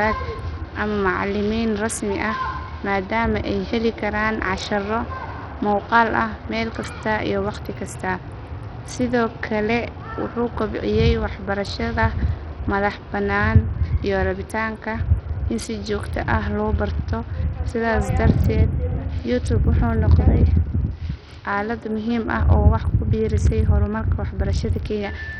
ama macallimiin rasmi ah maadaama ay heli karaan casharro muuqaal ah meel kasta iyo wakhti kasta. Sidoo kale, wuxuu kobciyay waxbarashada madax bannaan iyo rabitaanka in si joogto ah loo barto. Sidaas darteed, YouTube wuxuu noqday aalad muhiim ah oo wax ku biirisay horumarka waxbarashada Kenya.